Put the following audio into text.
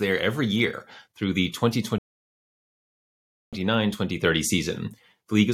there every year through the 2029 2030 season. The league